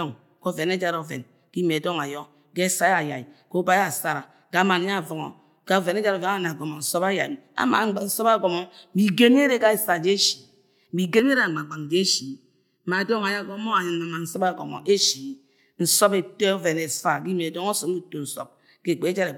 dong ga ovem ejara coven ga lime dong ayọ ga esạ ye ayai ga ubayl yẹ asara ga mann yẹ avongo ga ovẹn ejara oven ye ama gomo nsop aggai ama nsọp ayome ma igen ye ere ga esa ja eshi ma igen yẹ ere gu mgbang mgbang da eshi ma dọng ayo ago ayomọ ama ma nsop agome eshi nsop eto oven efa ga ime dong if osom uto msop ga egbe ge ehera